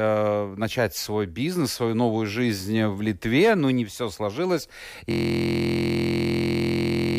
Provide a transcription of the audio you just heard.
э, начать свой бизнес, свою новую жизнь в Литве, но не все сложилось, и Словакию,